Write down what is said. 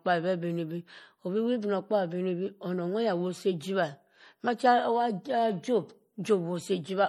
beh ebinibeh oboh obinokpabi obenibi onun weyah osi ijibah ma cha job job usi ijibah